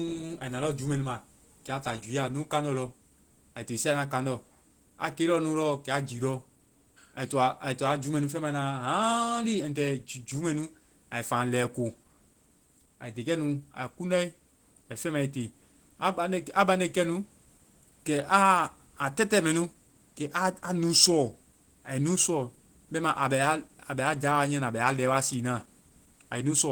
nuu. Ai na lɔ juu mɛ nu ma. Kɛ a taa júuɛ la núu kandɔ lɔ. Ai tii sɛna kaŋndɔ. A ke lɔɔ nu lɔɔ kɛ a gii lɔ. Ai toa-ai to a júu mɛ nu fɛŋ ma na wa haaŋli a toa juu mɛ nu ai ti lɛɛ ko. Ai ti kɛnu a kiŋdae. A bandae a bandae kɛnu, kɛ aa, a tɛtɛ mɛ nu kɛ a nu sɔɔ. Ai nu sɔɔ. Bɛmãa a bɛ a a bɛ a jaa wa nyiia na. A bɛ a lɛɛ wa sii na. Ai nu sɔɔ